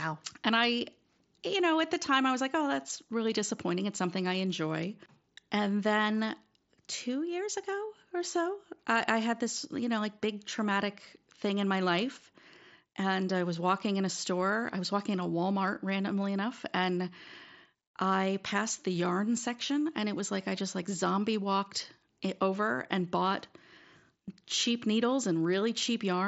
Wow. And I you know, at the time I was like, "Oh, that's really disappointing. It's something I enjoy." And then 2 years ago or so, I, I had this, you know, like big traumatic thing in my life and I was walking in a store. I was walking in a Walmart randomly enough, and I passed the yarn section, and it was like I just like zombie walked it over and bought cheap needles and really cheap